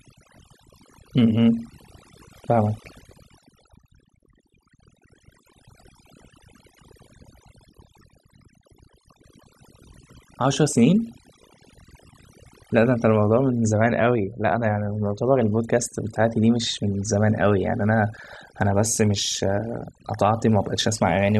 امم فاهمك عشر سنين لا ده انت الموضوع من زمان قوي لا انا يعني معتبر البودكاست بتاعتي دي مش من زمان قوي يعني انا انا بس مش قطعت ما بقتش اسمع اغاني